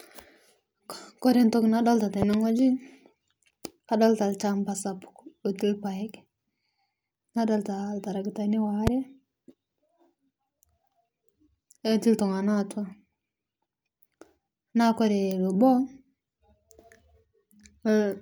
Kore entoki nadolita tene wueji, nadolita olchamba sapuk lotii ilpaek. Nadolita oltrakitani waare otii iltung'ana atua, naa ore obo,